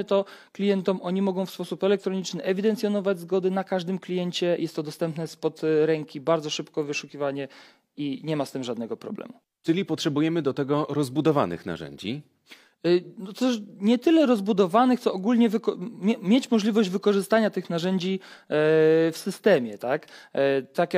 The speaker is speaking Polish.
to klientom, oni mogą w sposób elektroniczny ewidencjonować zgody na każdym kliencie, jest to dostępne spod e, ręki, bardzo szybko wyszukiwanie i nie ma z tym żadnego problemu. Czyli potrzebujemy do tego rozbudowanych narzędzi? Y, no też nie tyle rozbudowanych, co ogólnie mieć możliwość wykorzystania tych narzędzi e, w systemie. Tak? E, tak